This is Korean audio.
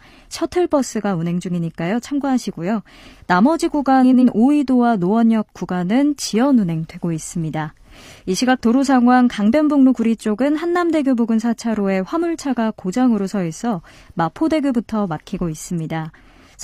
셔틀버스가 운행 중이니까요. 참고하시고요. 나머지 구간인 오이도와 노원역 구간은 지연 운행되고 있습니다. 이 시각 도로 상황 강변북로 구리 쪽은 한남대교 부근 4차로에 화물차가 고장으로 서 있어 마포대교부터 막히고 있습니다.